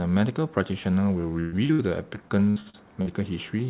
A medical practitioner will review the applicant's medical history